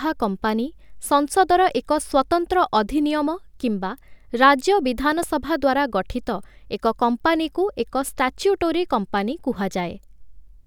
Company ସଂସଦର ଏକ ସ୍ୱତନ୍ତ୍ର ଅଧିନିୟମ କିମ୍ବା ରାଜ୍ୟ ବିଧାନସଭା ଦ୍ୱାରା ଗଠିତ ଏକ କମ୍ପାନୀକୁ ଏକ ଷ୍ଟାଚ୍ୟୁଟୋରୀ କମ୍ପାନୀ କୁହାଯାଏ ।